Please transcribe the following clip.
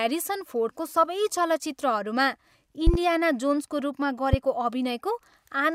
Harrison फोर्डको सबै चलचित्रहरूमा इन्डियाना जोन्सको रूपमा गरेको अभिनयको